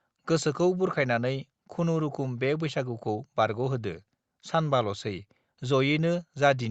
गोसाखौ बुरखायनानै खुनुरूखुम बे बैसागुखौ बारगहोदो सानबालसै जयैनो